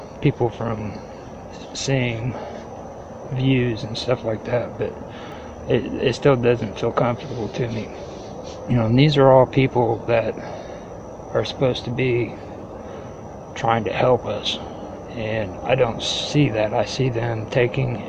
people from seeing views and stuff like that. But it, it still doesn't feel comfortable to me you know, and these are all people that are supposed to be trying to help us. And I don't see that. I see them taking